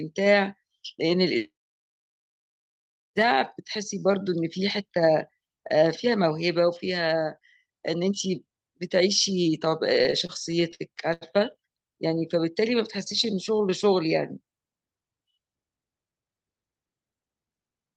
الامتاع لان الاذاعه بتحسي برضو ان في حته آه، فيها موهبة وفيها ان انت بتعيشي طب آه، شخصيتك عارفة يعني فبالتالي ما بتحسيش ان شغل شغل يعني